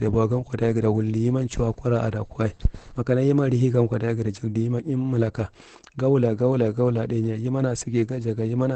bowako daye gata wulhi yemi ehuwa kora ada wakowa makana yemi lihigan kwa daye ga ta jadi imemelaka ja wula fa wud thāye yemima sike gajiga yemini